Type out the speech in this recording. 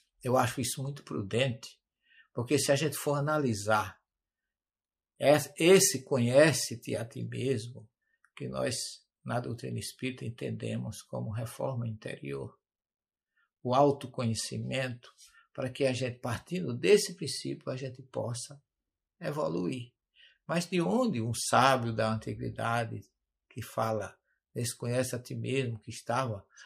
Eu acho isso muito prudente, porque se a gente for analisar esse conhece-te a ti mesmo que nós na doutrina espírita entendemos como reforma interior. O autoconhecimento, para que a gente, partindo desse princípio, a gente possa evoluir. Mas de onde um sábio da antiguidade que fala, desconhece a ti mesmo, que estava